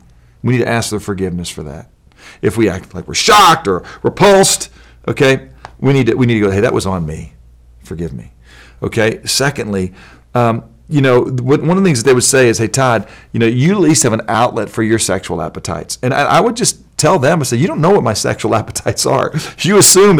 We need to ask for forgiveness for that. If we act like we're shocked or repulsed, okay, we need to, we need to go, hey, that was on me. Forgive me. Okay, secondly, um, you know, one of the things that they would say is, hey, Todd, you know, you at least have an outlet for your sexual appetites. And I, I would just tell them, I say, you don't know what my sexual appetites are. You assume